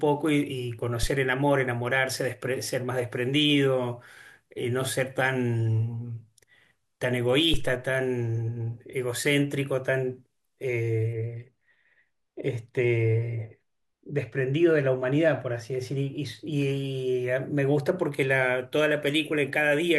poco y, y conocer el amor, enamorarse, despre- ser más desprendido, eh, no ser tan, tan egoísta, tan egocéntrico, tan... eh, este, desprendido de la humanidad, por así decir. Y, y- y, eh, me gusta porque la, toda la película, en cada día